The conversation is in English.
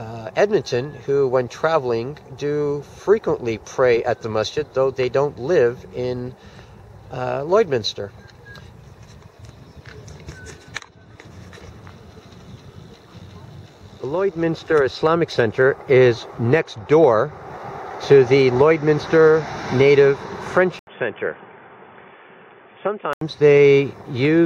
uh, Edmonton who, when traveling, do frequently pray at the masjid, though they don't live in uh, Lloydminster. The Lloydminster Islamic Center is next door to the Lloydminster Native Friendship Center. Sometimes they use